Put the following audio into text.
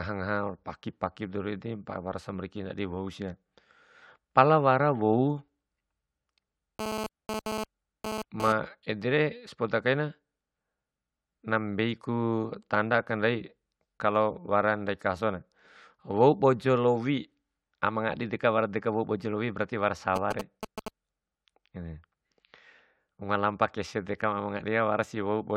ngaha paki paki dou doho ede, mpa'a wara samriki, ndadi wou sia. Pala wara wou ma edere, sepoda kaina na mbei tanda aka ndai kalo wara wara ndai kasona, wou bojor lowi ama ngadi deka wara sawa re ede, wunga lampa kesemu dekam ama ngadire, warasi wou